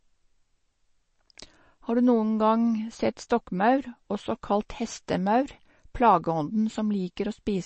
Har du noen gang sett stokkmaur, også kalt hestemaur, plageånden som liker å spise